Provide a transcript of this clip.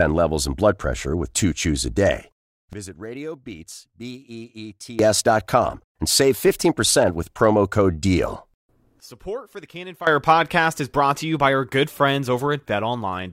levels and blood pressure with two chews a day. Visit RadioBeets, B-E-E-T-S dot com and save 15% with promo code DEAL. Support for the Cannon Fire podcast is brought to you by our good friends over at